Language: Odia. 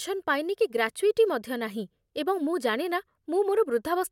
ପେନ୍ସନ୍ ପାଏନି କି ଗ୍ରାଚ୍ୟୁଇଟି ମଧ୍ୟ ନାହିଁ, ଏବଂ ମୁଁ ଜାଣେନା ମୁଁ ମୋର ବୃଦ୍ଧାବସ୍ଥାକୁ